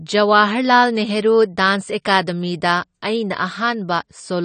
Jawaharlal Nehru dance ꯑꯦꯀꯥꯗꯃꯤꯗ ꯑꯩꯅ ꯑꯍꯥꯟꯕ ꯁꯣꯂꯣ